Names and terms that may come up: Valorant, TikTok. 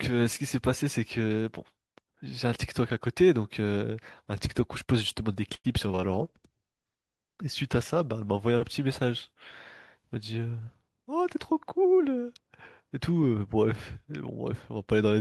euh, ce qui s'est passé, c'est que bon. J'ai un TikTok à côté, donc euh, un TikTok où je pose justement des clips sur Valorant. Et suite à ça, bah, elle m'a envoyé un petit message. Elle m'a dit euh, Oh, t'es trop cool! euh, Et tout, euh, bref. Et bon, bref, on va pas aller dans les